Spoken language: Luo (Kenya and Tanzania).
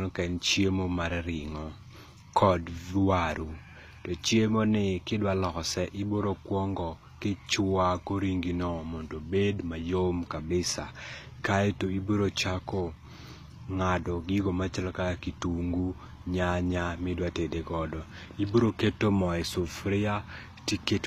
kaen chiemo mar ringo kod waru. To chiemo ni ka idwa lose ibiro kuongo kichwako ringi no mondo obed mayom kabisa kaito ibiro chako ngado gigo machalo kaka kitungu, nyanya midwa tede godo. Ibiro keto moo e sufria tiketo